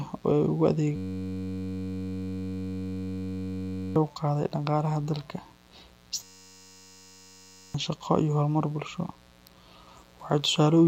ah oo ay ugu adeegayaan u qaaday dhaqaalaha dalka, isla shaqo iyo horumar bulsho. Waxay tusaale u